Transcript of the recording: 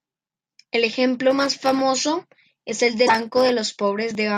El ejemplo más famoso es el Banco de los pobres de